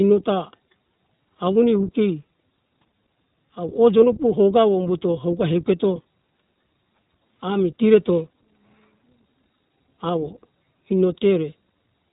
inuta aguni ukei aho jonopo hoga omboto hoga euketo ami tireto awo inotere